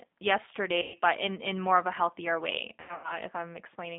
yesterday but in in more of a healthier way i don't know if i'm explaining